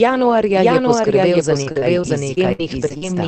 Januarja je poskrbel za nekaj izjemnih predstav.